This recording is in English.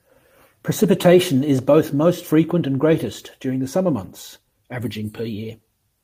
Precipitation is both most frequent and greatest during the summer months, averaging per year.